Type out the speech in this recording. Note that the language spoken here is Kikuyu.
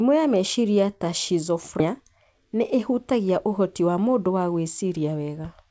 ya meciria ta schizophrenia, nĩ ĩhutagia ũhoti wa mũndũ wa gwĩciria wega.